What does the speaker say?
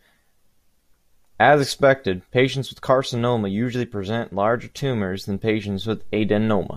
As expected, patients with carcinoma usually present larger tumors than patients with adenoma.